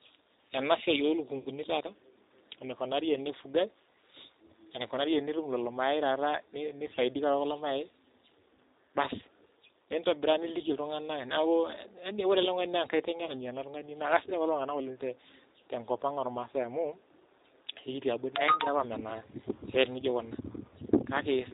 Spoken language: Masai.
ena siai oo lukunguni taata enikunari tenaifugai eneikunari tenatum lelo mayae taata neisaisika too kulo mayae bass neitobira niliki iltunganak nekuu ore ele tungani naa enkaitenganani ene tungani taa kesidan kulo tunganak oleng' tenkop ang' oo rmaasay amu too siaitin naijo Kuna kakee